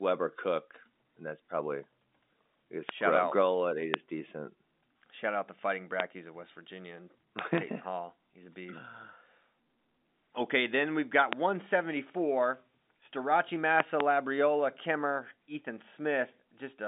Weber, Cook, and that's probably. It's Shout Gr- out. Grohl at eight is decent. Shout out the Fighting Brackies of West Virginia and Peyton Hall. He's a beast. Okay, then we've got 174. Starocci Massa, Labriola, Kemmer, Ethan Smith. Just a,